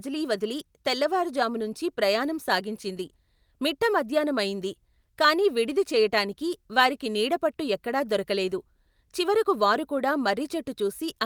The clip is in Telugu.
మజిలీ వదిలి తెల్లవారుజామునుంచీ ప్రయాణం సాగించింది. మిట్టమధ్యాహ్నమయింది కాని విడిది చెయ్యటానికి వారికి నీడపట్టు ఎక్కాడా దొరకలెదు. చివరకు వారుకూడా మర్రిచెట్టు చూసి